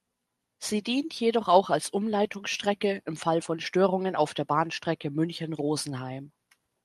Sie dient jedoch auch als Umleitungsstrecke im Fall von Störungen auf der Bahnstrecke München–Rosenheim.